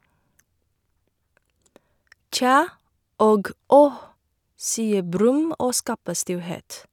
"Tja" og "Åh!", sier Brumm og skaper stillhet.